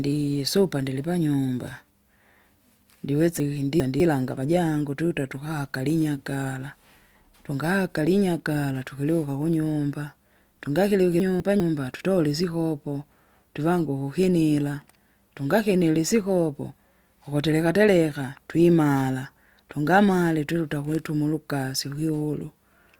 ndi- supa ndilipanyumba, ndiwesa ndihi- ndilanga pajangu tute tuka! kalinyakala, tungaka kalinyakala tukilwoka kunyumba, tungakile ukipanyumba tutole isikopo, tuvange ukukinila. Tungakinile isikopo, ukutereka tereka, twimala, tungamala twiluta kwetumu ulukasi viulu